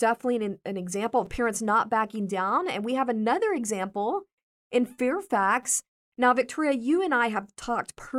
definitely an, an example of parents not backing down. And we have another example in Fairfax. Now, Victoria, you and I have talked